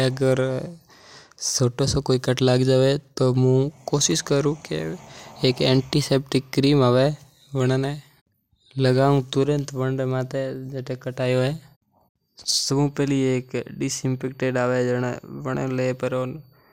अगर कोनी छोटो कट लाग जावे तो मार्केट में कई प्रकार री एंटीसेप्टिक क्रीम आवे जिकी लगाऊ। एक डिसइंफेक्टेंट आवे जिके हु कट